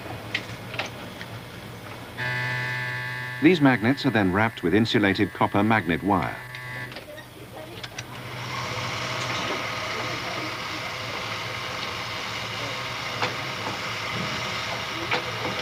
These magnets are then wrapped with insulated copper magnet wire.